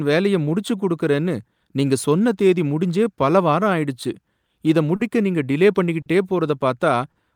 வேலையை முடிச்சு கொடுக்கிறேன்னு நீங்க சொன்ன தேதி முடிஞ்சே பலவாரம் ஆயிடுச்சு, இத முடிக்க நீங்க டிலே பண்ணிகிட்டே போறத பாத்தா